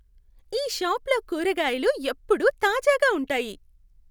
ఈ షాప్లో కూరగాయలు ఎప్పుడూ తాజాగా ఉంటాయి!